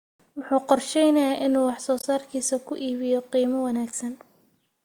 Wuxuu qorsheynayaa inuu wax soo saarkiisa ku iibiyo qiimo wanaagsan.